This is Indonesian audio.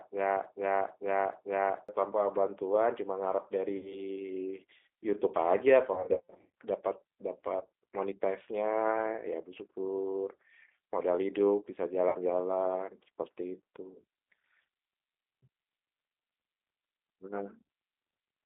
tanpa bantuan cuma ngarep dari YouTube aja kalau dapat ik- dapat dapat monetize-nya ya bersyukur modal hidup bisa jalan-jalan seperti itu. Nah,